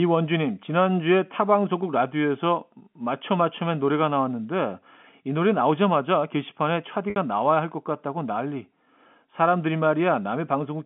이원주님, 지난주에 타방소국 라디오에서 맞춰 맞춰맨 노래가 나왔는데 이 노래 나오자마자 게시판에 차디가 나와야 할 것 같다고 난리. 사람들이 말이야 남의 방송국